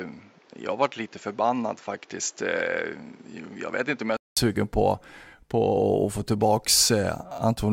eh, jag varit lite förbannad faktiskt. Eh, jag vet inte om jag är så sugen på, på att få tillbaks Antonio